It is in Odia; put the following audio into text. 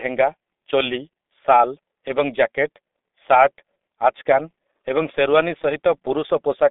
ଲେହେଙ୍ଗା, ଚୋଲି, ଶାଲ ଏବଂ ଜ୍ୟାକେଟ୍, ସାର୍ଟ, ଆଚକାନ୍ ଏବଂ ଶେରୱାନି ସହିତ ପୁରୁଷ ପୋଷାକ